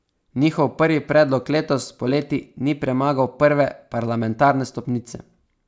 Njihov prvi predlog letos poleti ni premagal prve parlamentarne stopnice.